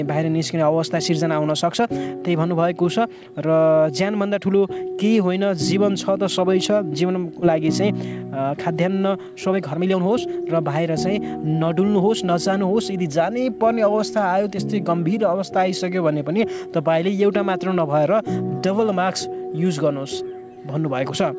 बाहिर निस्किने अवस्था सिर्जना आउन सक्छ त्यही भन्नुभएको छ र ज्यानभन्दा ठुलो केही होइन जीवन छ त सबै छ जीवन लागि चाहिँ खाद्यान्न सबै घरमै ल्याउनुहोस् र बाहिर चाहिँ नडुल्नुहोस् नजानुहोस् यदि जानै पर्ने अवस्था आयो त्यस्तै गम्भीर अवस्था आइसक्यो भने पनि तपाईँले एउटा मात्र नभएर डबल मास्क युज गर्नुहोस् भन्नुभएको छ